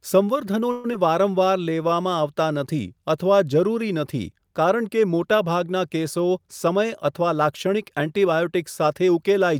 સંવર્ધનનોને વારંવાર લેવામાં આવતા નથી અથવા જરૂરી નથી કારણ કે મોટાભાગના કેસો સમય અથવા લાક્ષણિક એન્ટિબાયોટિક્સ સાથે ઉકેલાઈ